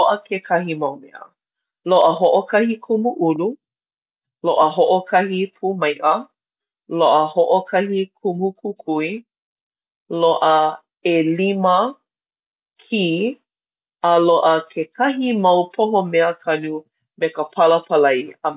loaʻa nō kekahi mau mea. Loaʻa hoʻokahi kumu ʻulu. Loaʻa hoʻokahi pū maiʻa. Loaʻa hoʻokahi kumu kukui. Loaʻa ʻelima kī. A loaʻa kekahi mau poho meakanu me ka palapalai a